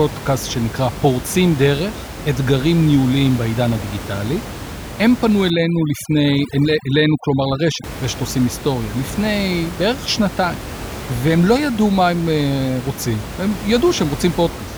פודקאסט שנקרא פורצים דרך, אתגרים ניהוליים בעידן הדיגיטלי. הם פנו אלינו לפני, אלינו, כלומר לרשת, רשת עושים היסטוריה, לפני בערך שנתיים, והם לא ידעו מה הם אה, רוצים. הם ידעו שהם רוצים פודקאסט,